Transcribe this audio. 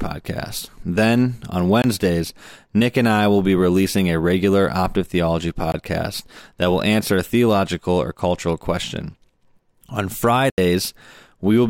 podcast. Then, on Wednesdays, Nick and I will be releasing a regular Optiv Theology podcast that will answer a theological or cultural question. On Fridays, we will